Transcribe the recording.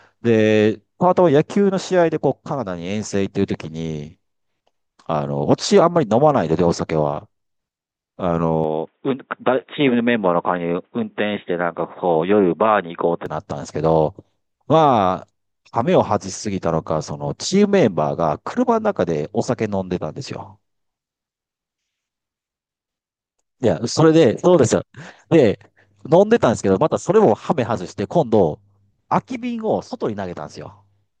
で、パートは野球の試合でこうカナダに遠征行ってる時に、あの、私あんまり飲まないので、お酒は。あの、うん、だチームのメンバーの代わりに運転してなんかこう夜バーに行こうってなったんですけど、まあ、羽目を外しすぎたのか、そのチームメンバーが車の中でお酒飲んでたんですよ。いや、それで、そうですよ。で、飲んでたんですけど、またそれもハメ外して、今度、空き瓶を外に投げたんですよ。